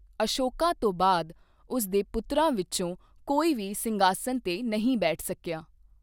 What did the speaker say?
ਅਸ਼ੋਕਾ ਤੋਂ ਬਾਅਦ ਉਸ ਦੇ ਪੁੱਤਰਾਂ ਵਿੱਚੋਂ ਕੋਈ ਵੀ ਸਿੰਘਾਸਣ 'ਤੇ ਨਹੀਂ ਬੈਠ ਸਕੀਆ।